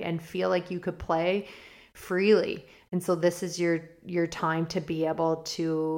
and feel like you could play freely and so this is your your time to be able to